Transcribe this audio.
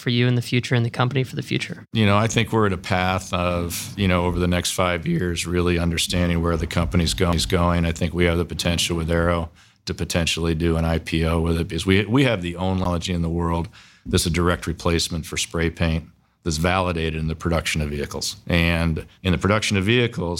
for you in the future and the company for the future? You know, I think we're at a path of, you know, over the next five years, really understanding where the company's going. I think we have the potential with Arrow to potentially do an IPO with it because we, we have the only technology in the world that's a direct replacement for spray paint that's validated in the production of vehicles. And in the production of vehicles,